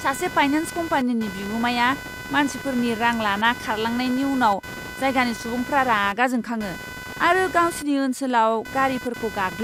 सासे फाइनेन्स कम्पानिनि बिगुमाया मानसिफोरनि रां लाना खारलांनायनि उनाव जायगानि सुबुंफोरा रागा जोंखाङो आरो गावसिनि ओनसोलाव गारिफोरखौ गाग्लोबदोंमोन।